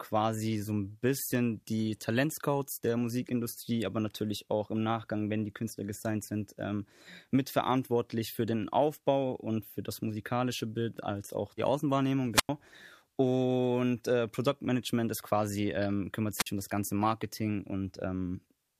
quasi so ein bisschen die Talentscouts der Musikindustrie, aber natürlich auch im Nachgang, wenn die Künstler gesigned sind, ähm, mitverantwortlich für den Aufbau und für das musikalische Bild als auch die Außenwahrnehmung, genau. Und äh, Produktmanagement ist quasi, ähm, kümmert sich um das ganze Marketing und ähm,